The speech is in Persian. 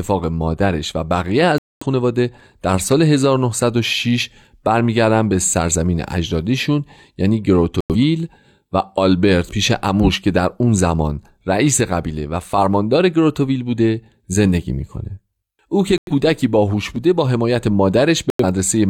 اتفاق مادرش و بقیه اعضای خانواده در سال 1906 برمیگردن به سرزمین اجدادیشون یعنی گروتوویل و آلبرت پیش اموش که در اون زمان رئیس قبیله و فرماندار گروتوویل بوده زندگی میکنه او که کودکی باهوش بوده با حمایت مادرش به مدرسه